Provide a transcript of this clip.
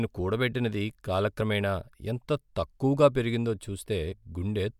కూడబెట్టినది కాలక్రమేణా ఎంత తక్కువగా పెరిగిందో చూస్తే గుండె